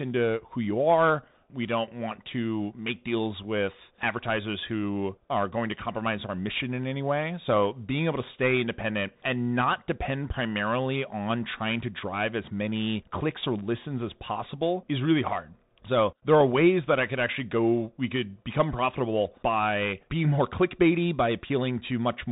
into who you are. We don't want to make deals with advertisers who are going to compromise our mission in any way. So, being able to stay independent and not depend primarily on trying to drive as many clicks or listens as possible is really hard. So there are ways that I could actually go, we could become profitable by being more clickbaity, by appealing to much